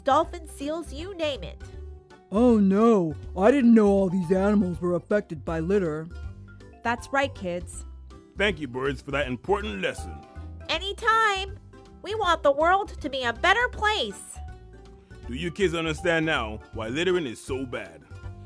dolphins, seals, you name it. Oh no, I didn't know all these animals were affected by litter. That's right, kids. Thank you, birds, for that important lesson. Anytime! We want the world to be a better place. Do you kids understand now why littering is so bad?